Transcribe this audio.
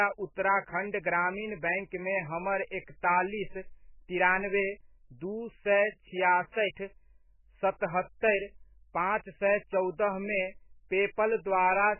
उत्तराखण्ड ग्रामीण बैङ्कमे हमर एकतालीस, तिरानबे, दू सए छिआसठि, सतहत्तरि, पाँच सए चौदहमे पेपल द्वारा